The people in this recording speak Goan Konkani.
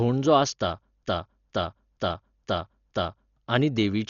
धोंड जो आसता, आनी देवीचें